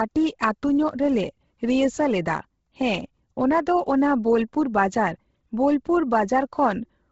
ᱠᱟᱴᱤᱪ ᱟᱛᱩᱧᱚᱜ ᱨᱮᱞᱮ ᱨᱤᱭᱟᱹᱞᱥᱟᱹᱞ ᱫᱟ ᱦᱮᱸ ᱚᱱᱟ ᱫᱚ ᱚᱱᱟ ᱵᱳᱞᱯᱩᱨ ᱵᱟᱡᱟᱨ ᱵᱳᱞᱯᱩᱨ ᱵᱟᱡᱟᱨ ᱠᱷᱚᱱ